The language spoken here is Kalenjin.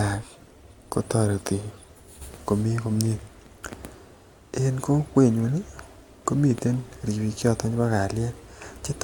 ko toreti komii komie en kokwenyun komi ribik choton chebo kalyet Che